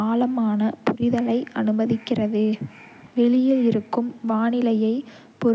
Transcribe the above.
ஆழமான புரிதலை அனுமதிக்கிறது. வெளியில் இருக்கும் வானிலையைப்